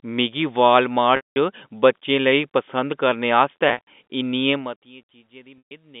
मिगी वालमार्ट च बच्चें लेई पसंद करने आस्तै इन्नियें मतियें चीजें दी मेद